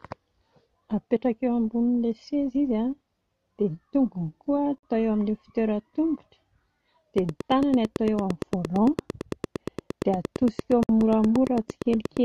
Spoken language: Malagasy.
Apetraka eo ambonin'ilay seza izy a, dia ny tongony koa hatao eo amin'ilay fitoeran-tongotra dia ny tanany hatao eo amin'ny volant dia hatosikao moramora tsikelikely